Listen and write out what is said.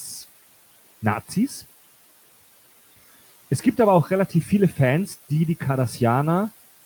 Nazis. Es gibt aber auch relativ viele Fans, die die Cardassianer